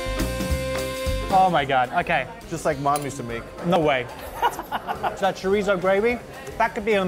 Oh my God, okay. Just like mom used to make. No way. that chorizo gravy, that could be a